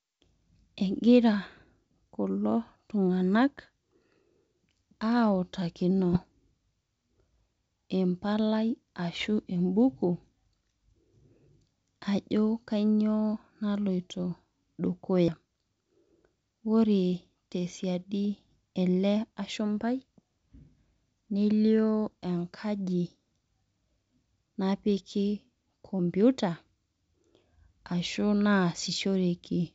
Egira kulo tunganak autakino empalai ashu ebuku ajo kainyioo naloito dukuya. ore tesidai ele ashumpai nelio enkaji napiki computer ashu naasishoreki